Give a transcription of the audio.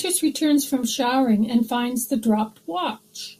returns from showering and finds the dropped watch.